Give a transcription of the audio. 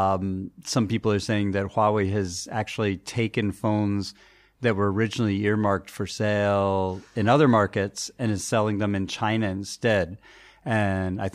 Um, some people are saying that Huawei has actually taken phones that were originally earmarked for sale in other markets and is selling them in China instead. And I